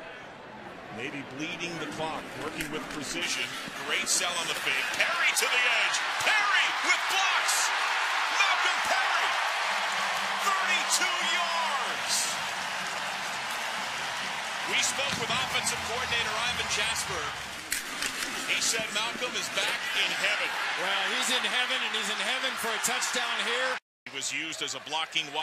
Maybe bleeding the clock, working with precision. Great sell on the fake. Perry to the edge. Perry with blocks. Malcolm Perry. 32 yards. We spoke with offensive coordinator Ivan Jasper he said Malcolm is back in heaven. Well, he's in heaven, and he's in heaven for a touchdown here. He was used as a blocking